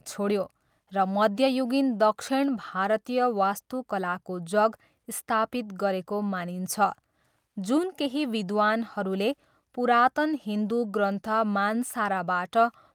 छोड्यो र मध्ययुगीन दक्षिण भारतीय वास्तुकलाको जग स्थापित गरेको मानिन्छ, जुन केही विद्वानहरूले पुरातन हिन्दु ग्रन्थ मानसाराबाट